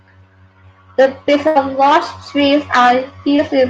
The bases of large trees are usually